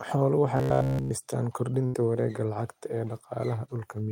Xooluhu waxay gacan ka geystaan ??kordhinta wareegga lacagta ee dhaqaalaha dhulka